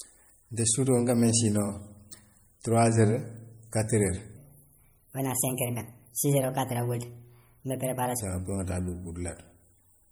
Nte suutoo n ka miŋ siinoo, turuwaaseeri, katireeri, wo ye naa senkeeri kaŋ, siiseeri wo ka a tari n wulita n be pereepaaraasiŋo la puru n ŋa taa dookuu dulaa to